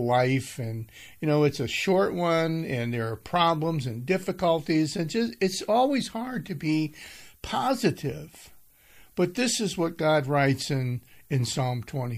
life and you know it's a short one and there are problems and difficulties and just it's always hard to be positive but this is what god writes in in psalm